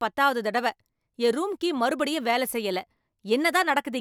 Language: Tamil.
பத்தாவது தடவ. என் ரூம் கீ மறுபடியும் வேல செய்யல. என்னதான் நடக்குது